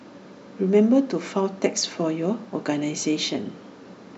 remember to file tax for your organisation